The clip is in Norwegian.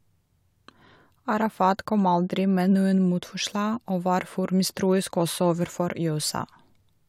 Arafat kom aldri med noen motforslag og var for mistroisk - også overfor USA.